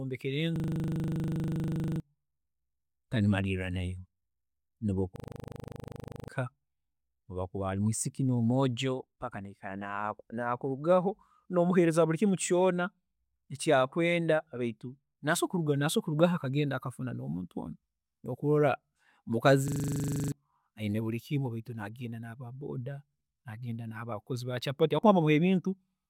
okumwombekera enju tarimaliirra naiwe, niho okuloorra nibahika obu akuba ari mwisiki n'omwoojo paka naikara naku nakurugaho, nomuheereza buri kintu kyoona okamuha kyoona eki akwenda baitu nasobola kurugayo akafuna n'omuntu ondi, nikyo okuloorra omukazi ayine buri kimu baitu agenda aba booda, nagenda naba chapati habwokuba iwe omuha ebintu